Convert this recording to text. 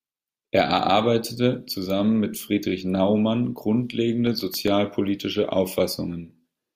Er erarbeitete zusammen mit Friedrich Naumann grundlegende sozialpolitische Auffassungen.